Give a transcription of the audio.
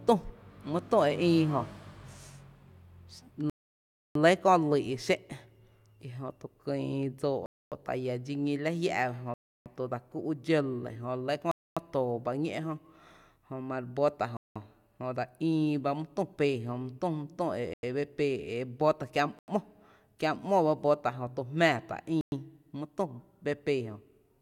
tü mý tü e ïí jö, lɇ köö lyy’ xé’n i jötu kÿÿ dsoo’ tá’ iä dxí ñí la jia’, jötu dse kú’ dxó lɇ jö re lɇ köö too ba ñó’ jö jö mare bótá’ jö jö dsa ïí bá mý tü pee jö mï tü mï tü e bee’ e be pee e bótá’ kiä’ mý ‘mo, kiä’ mý ‘mo ba bótá’ jöto jmⱥⱥtá’ ïí mý tü be pee jö.